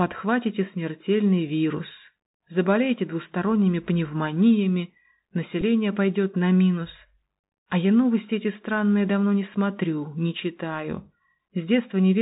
подхватите смертельный вирус, заболеете двусторонними пневмониями, население пойдет на минус. А я новости эти странные давно не смотрю, не читаю. С детства не верю